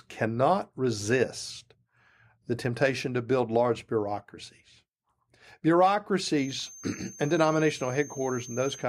cannot resist the temptation to build large bureaucracies. Bureaucracies and denominational headquarters and those kind